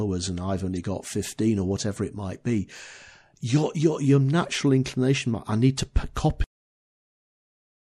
followers and I've only got fifteen or whatever it might be. Your, your your natural inclination I need to p- copy